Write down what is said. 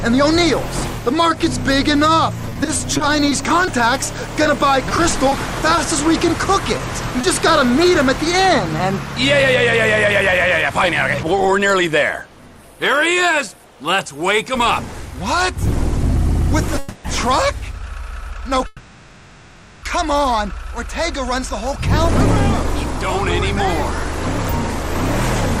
and the O'Neills. The market's big enough. This Chinese contact's gonna buy Crystal fast as we can cook it. We just gotta meet him at the end and... Yeah, yeah, yeah, yeah, yeah, yeah, yeah, yeah, yeah, yeah, yeah, fine, okay. We're, we're nearly there. Here he is! Let's wake him up. What? With the truck? No, come on. Ortega runs the whole county. You don't anymore.